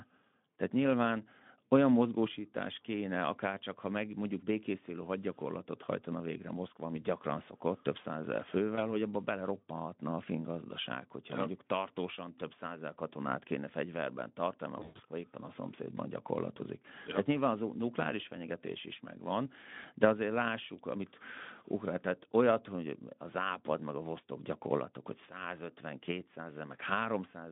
Tehát nyilván olyan mozgósítás kéne, akár csak ha meg mondjuk békészélő hadgyakorlatot hajtana végre Moszkva, ami gyakran szokott, több százezer fővel, hogy abba beleroppanhatna a finn gazdaság, hogyha ja. mondjuk tartósan több százezer katonát kéne fegyverben tartani, mert Moszkva éppen a szomszédban gyakorlatozik. Ja. Tehát nyilván az nukleáris fenyegetés is megvan, de azért lássuk, amit ukrán, tehát olyat, hogy a západ meg a vosztok gyakorlatok, hogy 150, 200, meg 300